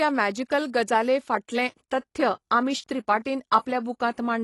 त्या मॅजिकल गजाले फाटलें तथ्य आमीश त्रिपाटीन आपल्या बुकांत मांडलां.